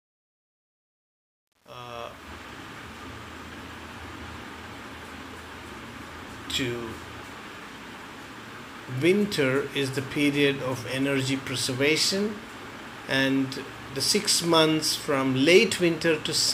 rain uh, to winter is the period of energy preservation and the six months from late winter to